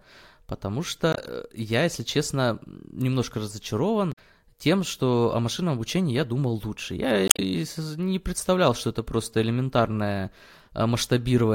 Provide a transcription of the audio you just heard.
потому что э, я, если честно, немножко разочарован, тем, что о машинном обучении я думал лучше. Я не представлял, что это просто элементарное э,